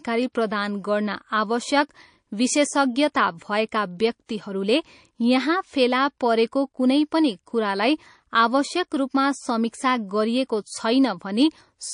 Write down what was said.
जानकारी प्रदान गर्न आवश्यक विशेषज्ञता भएका व्यक्तिहरूले यहाँ फेला परेको कुनै पनि कुरालाई आवश्यक रूपमा समीक्षा गरिएको छैन भनी